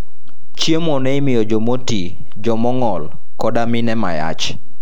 Chiemo ne imiyo jo moti, jo mong'ol, koda mine mayach.